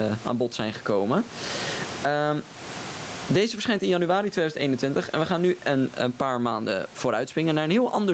aan bod zijn gekomen. Ehm, deze verschijnt in januari 2021 en we gaan nu een, een paar maanden vooruitspringen naar een heel ander